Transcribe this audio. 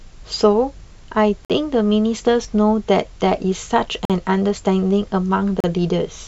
so I think the ministers know that there is such an understanding among the leaders